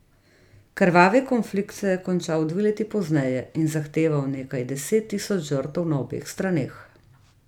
Krvavi konflikt se je končal dve leti pozneje in zahteval nekaj deset tisoč žrtev na obeh straneh.